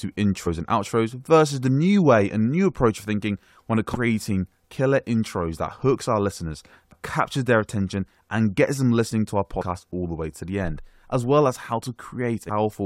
to intros and outros versus the new way and new approach of thinking when it comes creating killer intros that hooks our listeners, that captures their attention, and gets them listening to our podcast all the way to the end, as well as how to create powerful